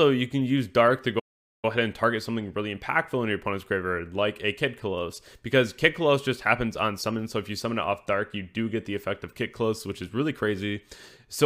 you can use Dark to go ahead and target something really impactful in your opponent's graveyard, like a Kitkallos, because Kitkallos just happens on summon, so if you summon it off Dark, you do get the effect of Kitkallos, which is really crazy. So